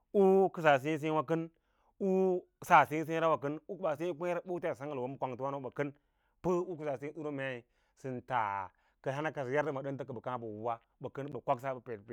u kəsaa seẽ seẽ kən u saa sěě sěě ra kən u kə baa sěě kwěe̍re ɓose a ɗang lo ma kwangto wâno ɓawa bə kən pə u kəsas seẽ durwa mei sən taa hana kasə yar ma ɗənta kə ɓaa wowa bə kən ɓə kwakso pee